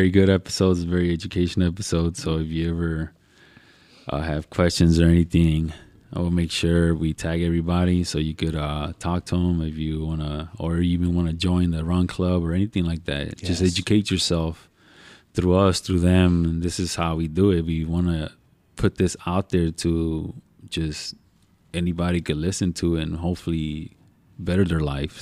good episodes, very educational episodes. So if you ever uh, have questions or anything, I will make sure we tag everybody so you could uh, talk to them if you want to, or even want to join the run club or anything like that. Yes. Just educate yourself through us, through them. And this is how we do it. We want to put this out there to just anybody could listen to and hopefully better their lives